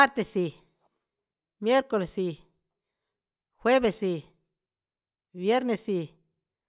martes si miercoles si jueves si viernes si